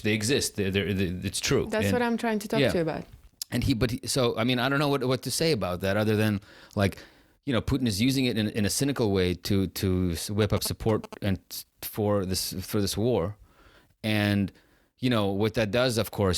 they exist. They're, they're, they're, it's true. That's and, what I'm trying to talk yeah. to you about. And he, but he, so I mean, I don't know what what to say about that other than like, you know, Putin is using it in, in a cynical way to to whip up support and for this for this war, and you know what that does of course